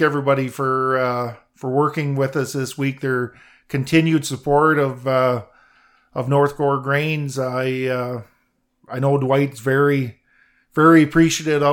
everybody for uh, for working with us this week. Their continued support of uh, of North Gower Grains. I uh, I know Dwight's very very appreciative of